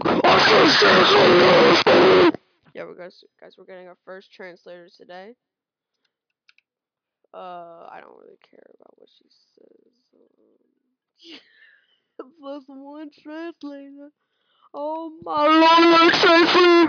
yeah, we're guys, guys, we're getting our first translator today. Uh, I don't really care about what she says. Um. one translator. Oh my